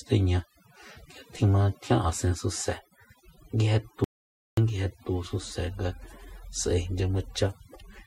steña k'ia tjima tjian asen suse nguije tu nguije tu suse nga s'ae inchya machá